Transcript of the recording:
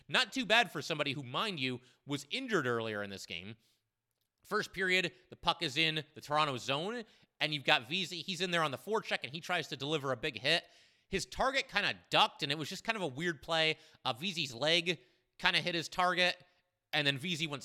Not too bad for somebody who, mind you, was injured earlier in this game. First period, the puck is in the Toronto zone, and you've got Vesey. He's in there on the forecheck, and he tries to deliver a big hit. His target kind of ducked, and it was just kind of a weird play. Uh, Vesey's leg kind of hit his target and then Vesey went